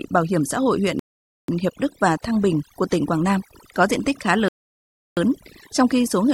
Bảo hiểm xã hội huyện Hiệp Đức và Thăng Bình của tỉnh Quảng Nam có diện tích khá lớn, trong khi số người